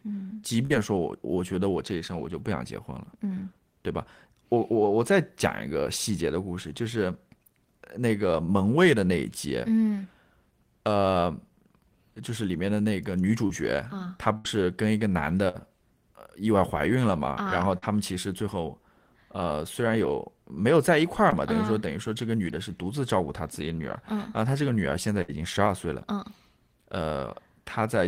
嗯，即便说我我觉得我这一生我就不想结婚了。嗯，对吧？我我我再讲一个细节的故事，就是那个门卫的那一集，嗯，呃，就是里面的那个女主角，她不是跟一个男的意外怀孕了嘛，然后他们其实最后，呃，虽然有没有在一块儿嘛，等于说等于说这个女的是独自照顾她自己的女儿，嗯，然后她这个女儿现在已经十二岁了，嗯，呃，她在